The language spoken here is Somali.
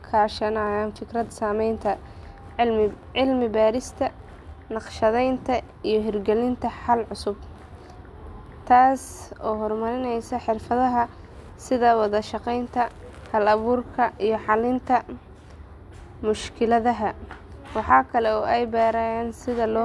kaashanaya fikrad sameynta, cilmi baarista, naqshadeynta iyo hirgelinta xalal cusub, taas oo horumarinaysa xirfadaha sida wada shaqeynta, hal abuurka, iyo xalinta mushkiladaha. Waxaa kale oo ay barayaan sida loo